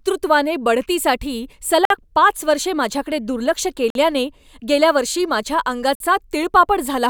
नेतृत्वाने बढतीसाठी सलग पाच वर्षे माझ्याकडे दुर्लक्ष केल्याने गेल्या वर्षी माझ्या अंगाचा तिळपापड झाला